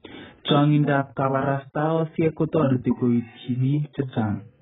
Chaang�intaab kabarastaosyek kotoreti koiityi bik chechang�